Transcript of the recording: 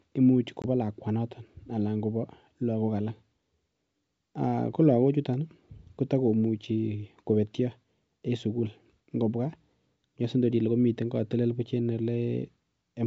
kobo lakwanoto anan kobo lakok alak ko lakochuton kotakomuchi kobetyo en sukul ngobwa nyosen katel bunch en ole